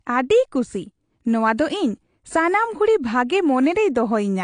ᱟᱹᱰᱤ ᱠᱷᱩᱥᱤ ᱾ ᱱᱚᱣᱟ ᱫᱚ ᱤᱧ ᱥᱟᱱᱟᱢ ᱜᱷᱩᱲᱤ ᱵᱷᱟᱜᱮ ᱢᱚᱱᱮ ᱨᱮᱭ ᱫᱚᱦᱚᱭᱤᱧᱟ